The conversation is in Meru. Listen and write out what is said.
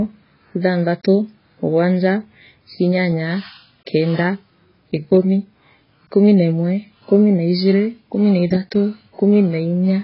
ithanthatu mugwanja inyanya kenda ikumi ikumi neemwe ikumi naijiri ikumi naithatu ikumi nainya